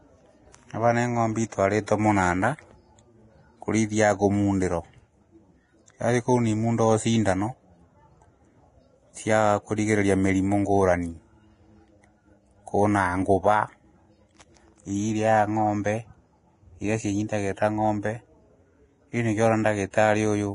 Ava nĩ ngo’mbe itwarĩtwo mũnanda, kũrĩa ithiaga kũmundĩrwo, ciathi kũu nĩimundagwo ciindano, cia kũrigĩrĩria mĩrimũ ngũrani, kũna ngũva ,iria irĩaga ngo’mbe iria cinyitagĩrĩra ng’ombe ,nĩkĩo ũrona dagĩtarĩ ũyũ